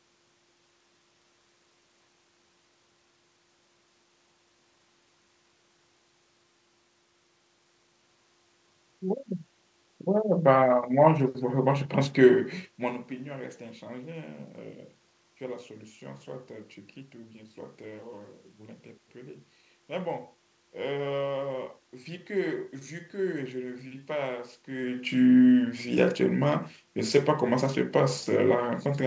Ouais, ouais, bah, moi, je, moi, je pense que mon opinion reste inchangée. hein. Euh, tu as la solution, soit euh, tu quittes ou bien soit euh, vous l'interpellez. Mais bon, euh, vu que, vu que je ne vis pas ce que tu vis actuellement, je ne sais pas comment ça se passe, euh, la rencontre